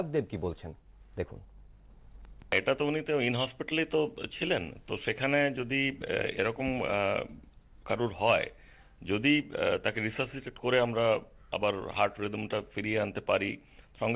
দেব কি বলছেন দেখুন এটা তো উনি তো ইন হসপিটালে তো ছিলেন তো সেখানে যদি এরকম কারুর হয় যদি তাকে রিসার্চিটেট করে আমরা আবার হার্ট রিদমটা ফিরিয়ে আনতে পারি সঙ্গে